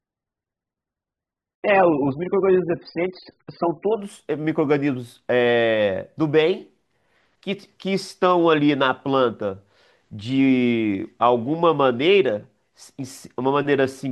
É, os micro-organismos eficientes são todos eh, micro-organismos eh, do bem que, que estão ali na planta de alguma maneira, em si- uma maneira